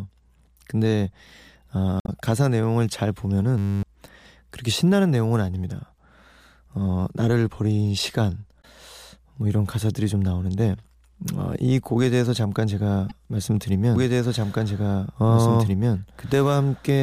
근데 아, 가사 내용을 잘 보면은 그렇게 신나는 내용은 아닙니다. 어, 나를 버린 시간 뭐 이런 가사들이 좀 나오는데 어, 이 곡에 대해서 잠깐 제가 말씀드리면 어, 그대와 함께